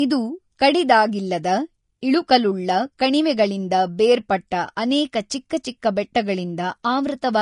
ಇದು ಕಡಿದಾಗಿಲ್ಲದ ಇಳುಕಲುಳ್ಳ ಕಣಿವೆಗಳಿಂದ ಬೇರ್ಪಟ್ಟ ಅನೇಕ ಚಿಕ್ಕ ಚಿಕ್ಕ ಬೆಟ್ಟಗಳಿಂದ ಆವೃತವಾಗಿದೆ.